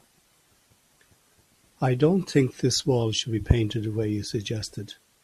I don't think this wall should be painted the way you suggested.